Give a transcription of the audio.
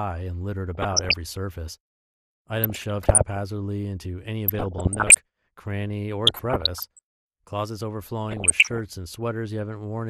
high and littered about every surface, items shoved haphazardly into any available nook, cranny, or crevice, closets overflowing with shirts and sweaters you haven't worn